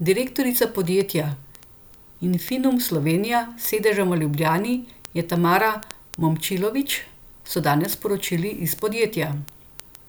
Direktorica podjetja Infinum Slovenija, s sedežem v Ljubljani, je Tamara Momčilović, so danes sporočili iz podjetja.